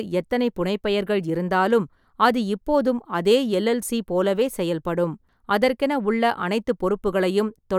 எத்தனை புனைப்பெயர்கள் இருந்தாலும், அது இப்போதும் அதே எல்.எல்.சி. போலவே செயல்படும். அதற்கென உள்ள அனைத்துப் பொறுப்புகளையும்